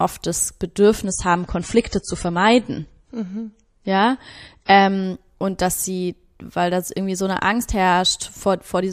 oft das Bedürfnis haben, Konflikte zu vermeiden. Mhm. Ja. Ähm, und dass sie weil das irgendwie so eine Angst herrscht vor, vor diesen